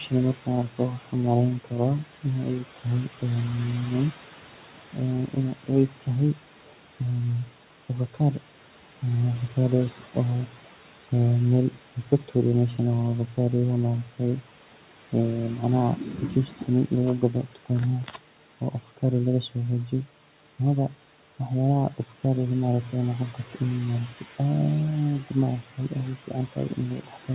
marka an arko maxaa u maleyni kara in ee taho avocado amawa mesha factory ga ee macnaha melaha tukamaada lagu gado waxyala aad u fican ini